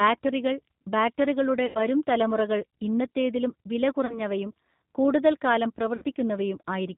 ബാറ്ററികൾ, ബാറ്ററികളുടെ വരുംതലമുറകൾ ഇന്നത്തേതിലും വിലകുറഞ്ഞവയും കൂടുതൽ കാലം പ്രവർത്തിക്കുന്നവയും ആയിരിക്കും.